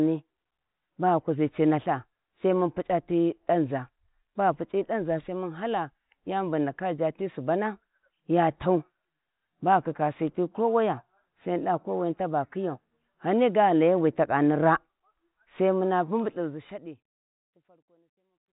baghi kuzi ci nalh sai mun puc`a ti danza baghu puc`i danza sai mun hala yani bug hi ndaka ja ti subana ya tau ba ghu kakasiti kowayo sai mundava kowini taba ki gau ghani ghi layi takkani raa sai muna mbumbu lha shadi ti parkona sai muna